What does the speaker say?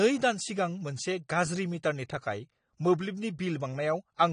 2 दान सिगां मोनसे गाज्रि मिटारनि थाखाय मोब्लिबनि बिल बांनायाव आं